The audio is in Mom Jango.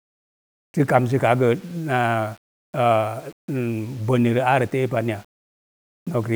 sə kamsə kaa gə arə te’ pan ya. Nok